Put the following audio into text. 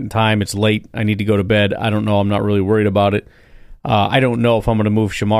in time. It's late. I need to go to bed. I don't know. I'm not really worried about it. Uh, I don't know if I'm going to move Shemar